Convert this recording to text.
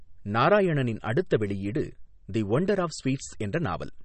நாராயணனின் அடுத்த வெளியீடு 'the vendor of sweets' என்ற நாவல்.